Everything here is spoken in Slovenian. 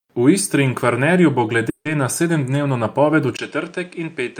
V Istri in Kvarnerju bo glede na sedemdnevno napoved v četrtek in petek